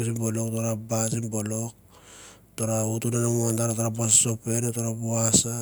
sim bolok u ta ra utu nan bu mandar ngan sospen, tara vas